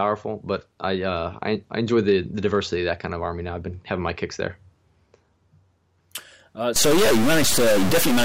powerful. But I, uh, I, I enjoy the the diversity of that kind of army. Now I've been having my kicks there. Uh, so yeah, you managed to you definitely managed